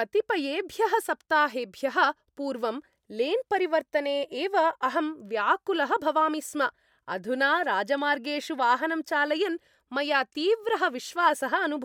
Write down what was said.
कतिपयेभ्यः सप्ताहेभ्यः पूर्वं, लेन् परिवर्तने एव अहं व्याकुलः भवामि स्म, अधुना राजमार्गेषु वाहनं चालयन् मया तीव्रः विश्वासः